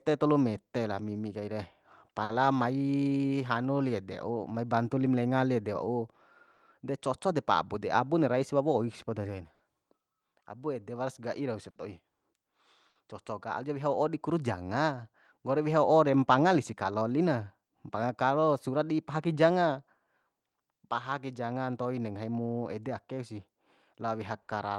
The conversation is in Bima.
tolu mete lah mimi kai re pala mai hanu li ede wau mai bantu lim lenga ede wau de coco depa abu de abun narai ese wawo oi spoda kain abu ede waras ga'i raun sato'i coco ka au ja weha o'o di kuru janga nggori weha o'o re mpanga lisi kalo lina mpanga kalo sura di paha kai janga paha kai janga ntoi de nggahi mu ede akek si lao weha karara